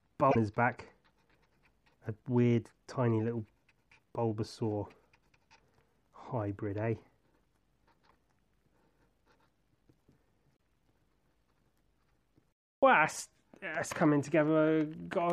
bulb his back a weird, tiny little Bulbasaur hybrid, eh? Well, that's, that's coming together uh,